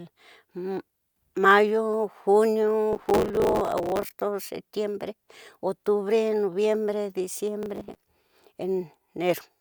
mayu, juniu, juliu, agosto, septiembre, octubre, noviembre, diciembre.